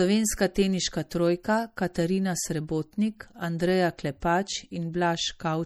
Slovenska teniška trojka Katarina Srebotnik, Andreja Klepač in Blaž